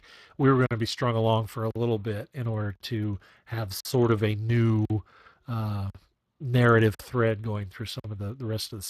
we were going to be strung along for a little bit in order to have sort of a new uh, narrative thread going through some of the, the rest of the